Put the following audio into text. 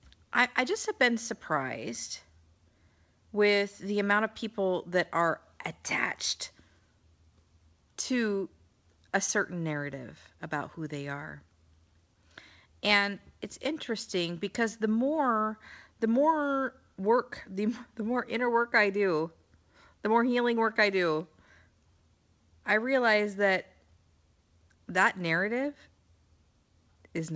I, I just have been surprised with the amount of people that are attached to a certain narrative about who they are. And it's interesting because the more the more work, the, the more inner work I do, the more healing work I do, I realize that that narrative is